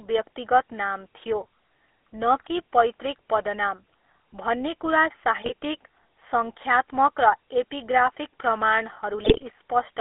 व्यक्तिगत नाम थियो, न कि पैतृक पदनाम, भन्ने कुरा साहित्यिक, सङ्ख्यात्मक र एपिग्राफिक प्रमाणहरूले स्पष्ट